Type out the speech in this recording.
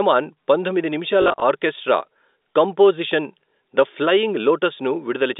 రెహమాన్ పంతొమ్మిది నిమిషాల orchestra composition 'the flying లోటస్'ను విడుదల